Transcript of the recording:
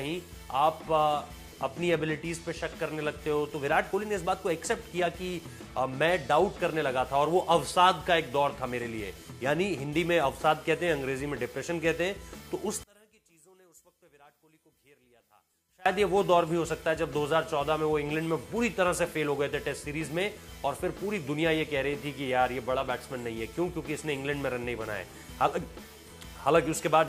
कहीं आप अपनी एबिलिटीज़ पे शक करने लगते हो तो विराट कोहली ने इस बात को एक्सेप्ट किया कि आ, मैं डाउट करने लगा था और वो अवसाद का एक दौर था मेरे लिए यानी हिंदी में अवसाद कहते हैं अंग्रेजी में डिप्रेशन कहते हैं तो उस तरह की चीज़ों ने उस वक्त विराट कोहली को घेर लिया था शायद ये वो दौर भी हो सकता है जब 2014 में वो इंग्लैंड में पूरी तरह से फेल हो गए थे टेस्ट सीरीज में और फिर पूरी दुनिया ये कह रही थी कि यार ये बड़ा बैट्समैन नहीं है क्यों क्योंकि इसने इंग्लैंड में रन नहीं बनाए हालांकि उसके बाद